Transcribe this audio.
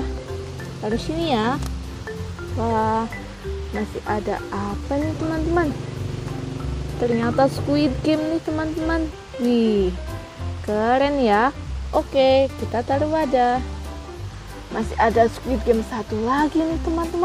Taruh sini ya. Wah, masih ada apa nih teman-teman? Ternyata Squid Game nih teman-teman. Wih, keren ya. Oke, kita taruh wadah. Masih ada Squid Game satu lagi nih teman-teman.